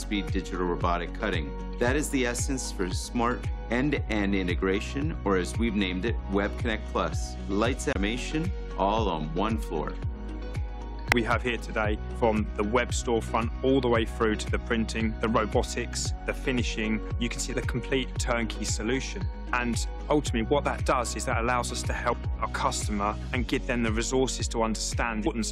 digital robotic cutting. That is the essence for smart end-to-end -end integration, or as we've named it, Web Connect Plus. Lights out automation, all on one floor we have here today from the web storefront all the way through to the printing, the robotics, the finishing. You can see the complete turnkey solution. And ultimately, what that does is that allows us to help our customer and give them the resources to understand the importance